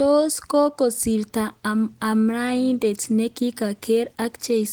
Tos kokosirto amadaindet ne kigargei ak cheiso?